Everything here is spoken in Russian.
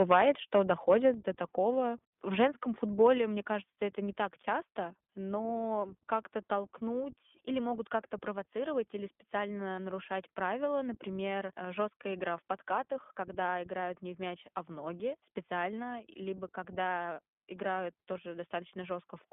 бывает, что доходит до такого. В женском футболе, мне кажется, это не так часто, но как-то толкнуть или могут как-то провоцировать или специально нарушать правила, например, э, жесткая игра в подкатах, когда играют не в мяч, а в ноги специально, либо когда играют тоже достаточно жестко в